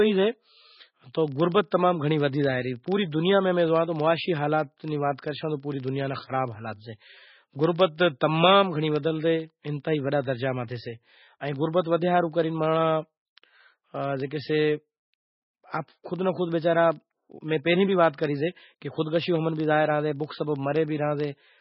غربت بئے موٹا مسئلا سیں۔ بیزاں بھی دنیا میں شاید ایم ہوئے ای بھی